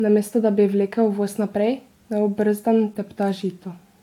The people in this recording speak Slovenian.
Namesto da bi vlekel voz naprej, neobrzdan tepta žito.